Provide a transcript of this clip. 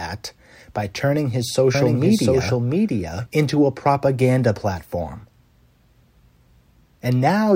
that by turning his social media into a propaganda platform. And now